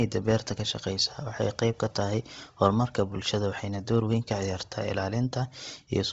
beerta ka shaqaysa waxay qayb ka tahay horumarka bulshada, waxayna door weyn ka ciyaartaa ilaalinta iyo